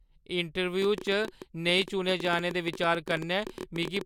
interview च नेईं चुने जाने दे बिचार कन्नै मिगी